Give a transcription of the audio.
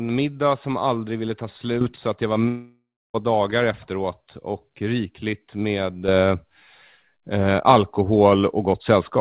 middag som aldrig ville ta slut så att jag var mätt dagar efteråt och rikligt med eh, alkohol och gott sällskap.